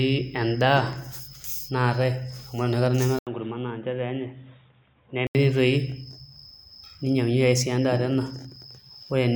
endaa naatai amu ore enoshi kata meetai enkurma naa nche teenyaai nemiri toi ninyiang'unyieki sii endaa tena ore